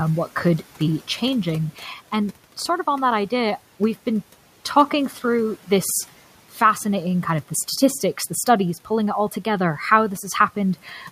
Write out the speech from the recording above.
um, what could be changing. And sort of on that idea, we've been talking through this fascinating kind of the statistics, the studies, pulling it all together, how this has happened